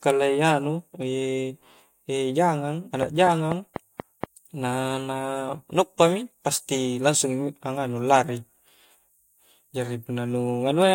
anjakkalai anu jangang, anak jangngang, punna nauppami pasti langsung i allari, jari punna anua ia,